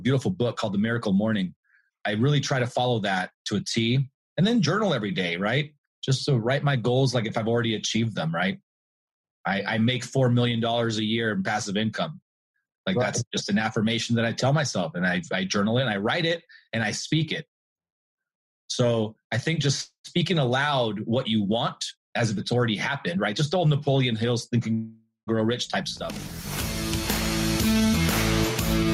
beautiful book called The Miracle Morning. I really try to follow that to a T and then journal every day, right? Just to write my goals like if I've already achieved them, right? I, I make $4 million a year in passive income. Like right. that's just an affirmation that I tell myself and I, I journal it and I write it and I speak it. So I think just speaking aloud what you want as if it's already happened, right? Just all Napoleon Hill's Think and Grow Rich type stuff.